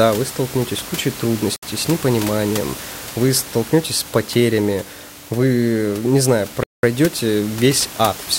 вы столкнетесь с кучей трудностей, с непониманием, вы столкнетесь с потерями, вы, не знаю, пройдете весь ад